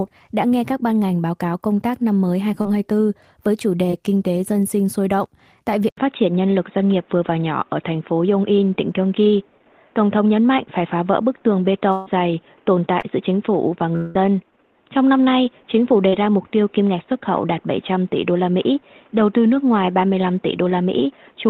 đã nghe các ban ngành báo cáo công tác năm mới 2024 với chủ đề kinh tế dân sinh sôi động tại Viện Phát triển Nhân lực Doanh nghiệp vừa và nhỏ ở thành phố Yongin, tỉnh Gyeonggi. Tổng thống nhấn mạnh phải phá vỡ bức tường bê tông dày tồn tại giữa chính phủ và người dân – trong năm nay, chính phủ đề ra mục tiêu kim ngạch xuất khẩu đạt 700 tỷ đô la Mỹ, đầu tư nước ngoài 35 tỷ đô la Mỹ, trúng thầu